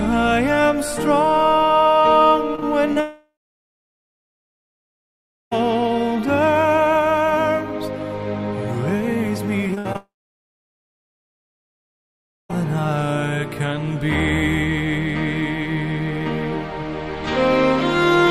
I am strong.